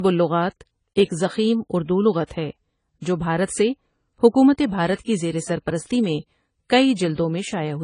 اللغات ایک ضخیم اردو لغت ہے جو بھارت سے حکومت بھارت کی زیر سرپرستی میں کئی جلدوں میں شائع